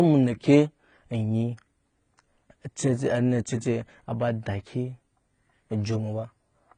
emi neke chɛ-chɛ onet chɛ-chɛ aba daki ejut mu ba